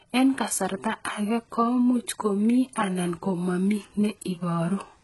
Eng' kasarta ag'e ko much ko mii anan komamii ne ibaru